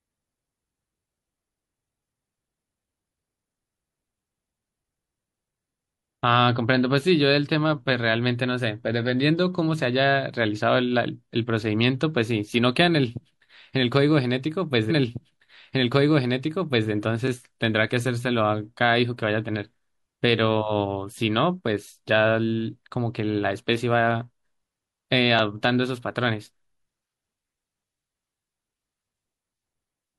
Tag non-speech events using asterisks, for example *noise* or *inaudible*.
Ah, comprendo. Pues sí, yo del tema, pues realmente no sé. Pero dependiendo cómo se haya realizado el, la- el procedimiento, pues sí. Si no queda en el, *laughs* en el código genético, pues entonces tendrá que hacérselo a cada hijo que vaya a tener. Pero si no, pues ya el- como que la especie va eh, adoptando esos patrones.